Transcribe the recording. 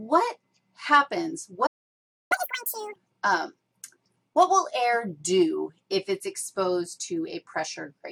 what happens? What is going to, um, what will air do if it's exposed to a pressure